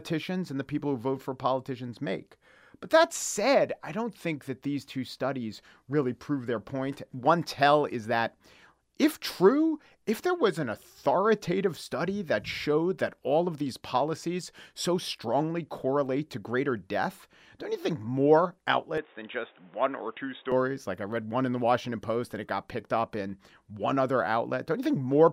politicians and the people who vote for politicians make. But that said, I don't think that these two studies really prove their point. One tell is that if true, if there was an authoritative study that showed that all of these policies so strongly correlate to greater death, don't you think more outlets than just one or two stories, like I read one in the Washington Post and it got picked up in one other outlet, don't you think more